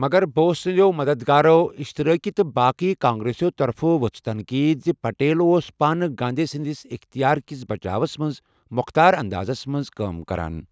مگر بوس سنٛدٮ۪و مَدَدگارو، اِشتِرٲکی تہٕ باقی کانگریسو طرفہٕ وۄژھ تنقید زِ پٹیل اوس پانہٕ گاندھی سنٛدس اِختِیار کِس بچاوس منٛز مۄختار اندازس منٛز کٲم کران۔